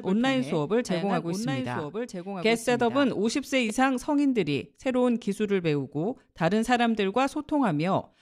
통해 다양한 온라인 수업을 제공하고 있습니다. 겟셋업은 50세 이상 성인들이 새로운 기술을 배우고 다른 사람들과 소통하며